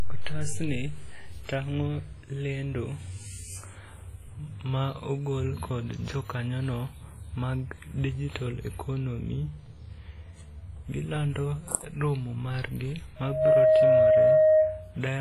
Otasni tang'o lendo ma ogol kod jokanyono mag Digital economy. Gilando romo margi mabro timore